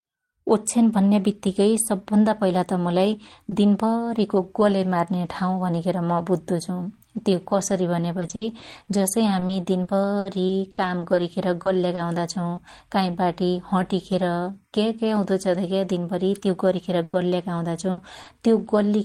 ओक्ष्यान भन्या बित्तीकै सब भन्दा पहिला त मुलाई दिनभरीको गल्याइ मार्न्या ठाँउ भनिखेर म बद्दो छु । त्यो कसरी भन्या पछि जसै हामि दिनभरी का गरीखेर गल्याका हुदा छौ ,काइ बाटी हटीखेर क्या क्या ह्दो छ धेक्या दिनभरी त्यो गरीखेर गल्याका हुदा छु त्यो गल्लीखेर